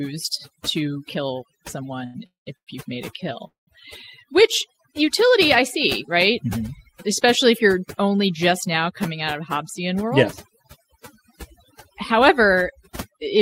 Used to kill someone if you've made a kill, which utility I see, right? Mm-hmm. Especially if you're only just now coming out of Hobbesian world. However, it